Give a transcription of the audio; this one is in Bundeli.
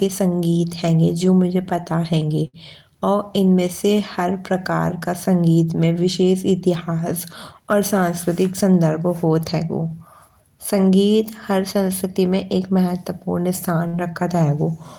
के संगीत हेन्गे जो मुझे पता हेन्गे। और इनमें से हर प्रकार का संगीत में विशेष इतिहास और सांस्कृतिक सन्दर्भ होत हेगो। संगीत हर संस्कृति में एक महत्वपूर्ण स्थान रखत हेगो।